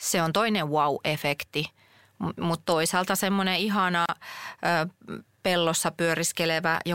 se on toinen wow-efekti. Mutta toisaalta semmoinen ihana ö, pellossa pyöriskelevä